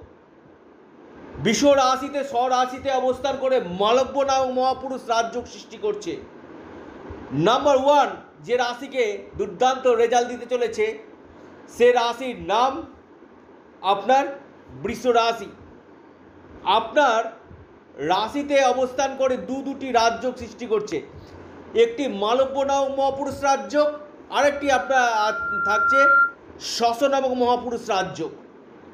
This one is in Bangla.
বিশ্ব রাশিতে স্বরাশিতে অবস্থান করে মালব্য নামক মহাপুরুষ রাজযোগ সৃষ্টি করছে নাম্বার ওয়ান যে রাশিকে দুর্দান্ত রেজাল্ট দিতে চলেছে সে রাশির নাম আপনার বৃষ রাশি আপনার রাশিতে অবস্থান করে দু দুটি রাজযোগ সৃষ্টি করছে একটি মালব্য নামক মহাপুরুষ রাজযোগ আরেকটি আপনার থাকছে শ্বসন নামক মহাপুরুষ রাজযোগ